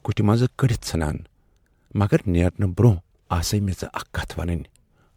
کٹھ منٛزٕ کٔڑتھ ژھٕنان، مگر نیرنہٕ برٛۄنٛہہ ٲسٕے مےٚ ژےٚ اکھ کتھ ونٕنۍ،